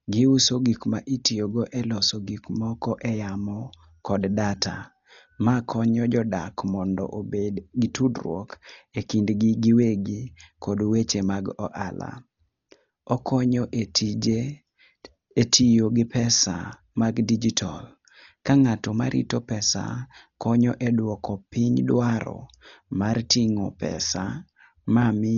gi uso gik ma itiyo go e loso gik moko e yamo kod data. Ma konyo jodak mondo obed gi tudruok e kind gi gi wegi kod weche mag ohala. Okonyo e tije, e tiyo gi pesa mag digital ka ng'ato ma rito pesa konyo we dwoko piny dwaro mar tringo pesa ma